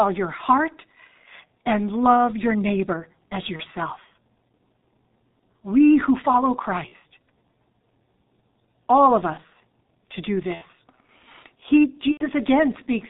all your heart and love your neighbor as yourself. We who follow Christ, all of us, to do this he Jesus again speaks